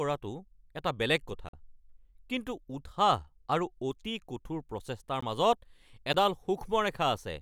কৰাটো এটা বেলেগ কথা, কিন্তু উৎসাহ আৰু অতি কঠোৰ প্ৰচেষ্টাৰ মাজত এডাল সূক্ষ্ম ৰেখা আছে।